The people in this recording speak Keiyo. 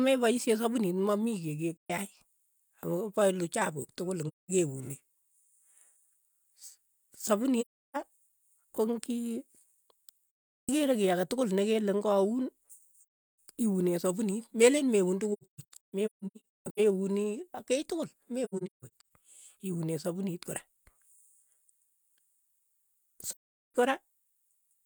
atkomepaishe sapuniit, komamii kiy ke- keaai, kopalu chapuuk tukul eng' keunee, sapunit ko ng'i ikeere kiy ake tokol nekele ngauun, iunee sapunit, meleen meuun tukuk puuch, meunii, ak meunii ak kiy tukul, meunii iunee sapunit kora, kora.